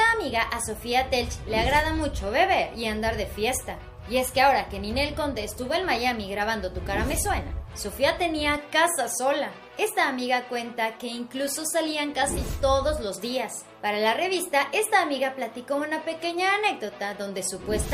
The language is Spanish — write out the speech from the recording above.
amiga, a Sofía Telch le agrada mucho beber y andar de fiesta, y es que ahora que Ninel Conde estuvo en Miami grabando Tu cara me suena, Sofía tenía casa sola. Esta amiga cuenta que incluso salían casi todos los días. Para la revista, esta amiga platicó una pequeña anécdota donde supuestamente